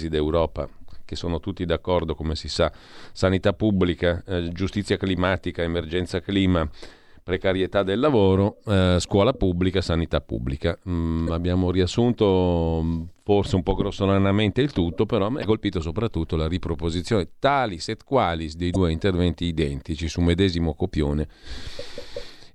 d'Europa che sono tutti d'accordo, come si sa, sanità pubblica, eh, giustizia climatica, emergenza clima, precarietà del lavoro, eh, scuola pubblica, sanità pubblica. Mm, abbiamo riassunto mm, forse un po' grossolanamente il tutto, però mi è colpito soprattutto la riproposizione talis et qualis dei due interventi identici su medesimo copione.